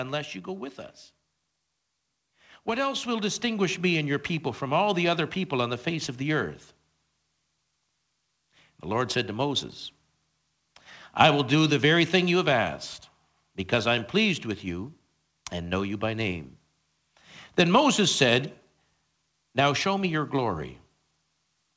unless you go with us? What else will distinguish me and your people from all the other people on the face of the earth? The Lord said to Moses, I will do the very thing you have asked, because I am pleased with you and know you by name. Then Moses said, Now show me your glory.